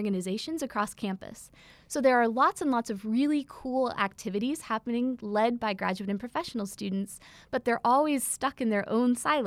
organizations across campus. So, there are lots and lots of really cool activities happening led by graduate and professional students, but they're always stuck in their own silo.